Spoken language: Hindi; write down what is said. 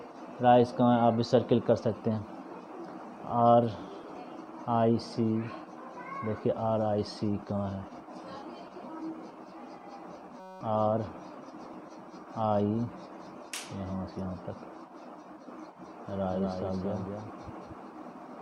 राइस कहाँ आप भी सर्किल कर सकते हैं आर आई सी देखिए आर आई सी कहाँ है आर आई यहाँ से यहाँ तक राइस आ गया